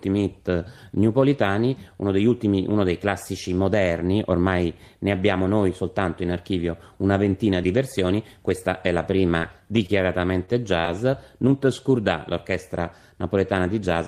ultimi hit newpolitani, uno, ultimi, uno dei classici moderni, ormai ne abbiamo noi soltanto in archivio una ventina di versioni, questa è la prima dichiaratamente jazz, Nunt Scurda, l'orchestra napoletana di jazz,